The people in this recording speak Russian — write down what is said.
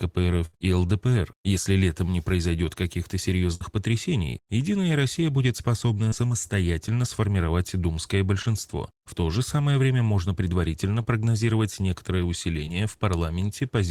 КПРФ и ЛДПР. Если летом не произойдет каких-то серьезных потрясений, «Единая Россия» будет способна самостоятельно сформировать думское большинство. В то же самое время можно предварительно прогнозировать некоторое усиление в парламенте